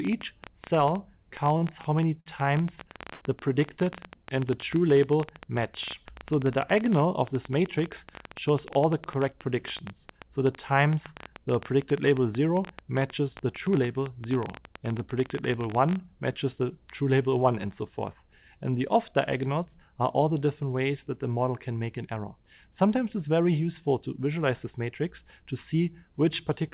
each cell counts how many times the predicted and the true label match. So the diagonal of this matrix shows all the correct predictions. So the times the predicted label 0 matches the true label 0 and the predicted label 1 matches the true label 1 and so forth and the off diagonals are all the different ways that the model can make an error. Sometimes it's very useful to visualize this matrix to see which particular